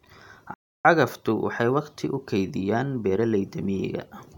Cagaf-cagaftu waxay wakhti u kaydiyaan beeralayda miyiga.